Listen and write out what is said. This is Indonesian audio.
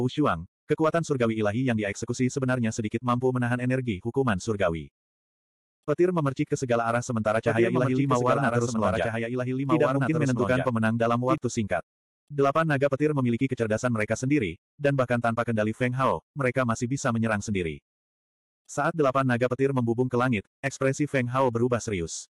Shuang, kekuatan surgawi ilahi yang dieksekusi sebenarnya sedikit mampu menahan energi hukuman surgawi. Petir memercik ke segala arah sementara cahaya ilahi lima warna terus melonjak. Tidak mungkin menentukan pemenang dalam waktu singkat. Delapan naga petir memiliki kecerdasan mereka sendiri, dan bahkan tanpa kendali Feng Hao, mereka masih bisa menyerang sendiri. Saat delapan naga petir membubung ke langit, ekspresi Feng Hao berubah serius.